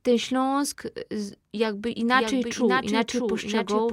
ten Śląsk y, jakby inaczej czuł, inaczej postrzegał